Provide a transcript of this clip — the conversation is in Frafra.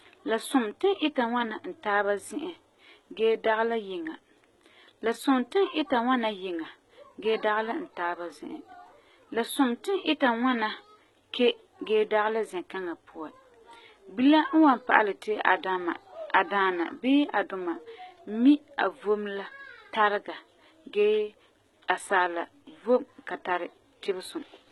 la sum ti n ita ŋwana n taaba zi'an gee dagi la yiŋa. La sum ti n ita ŋwana yiŋa gee dagi la n taaba zi'an, la sum ti n ita ŋwana ke gee dagi la zɛkaŋa puan. Bilam n wan pa'alɛ ti a dama a duma bii mi a vom la tarega gee asaala vom ka tari tibesum.